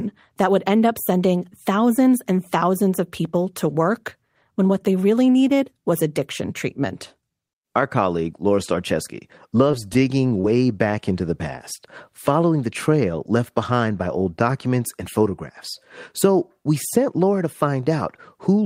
that would end up sending thousands and thousands of people to work when what they really needed was addiction treatment. Our colleague, Laura Starcheski, loves digging way back into the past, following the trail left behind by old documents and photographs. So we sent Laura to find out who